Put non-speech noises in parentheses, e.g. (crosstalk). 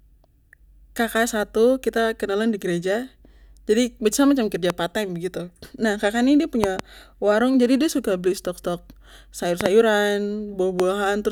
(hesitation) kaka satu kita kenalan di gereja jadi sa macam kerja part time begitu nah kaka nih de punya warung jadi de suka beli stok sayur sayuran buah buahan trus